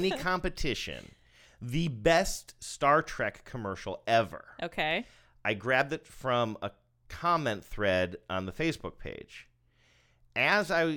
competition, the best Star Trek commercial ever. Okay. I grabbed it from a comment thread on the Facebook page. As I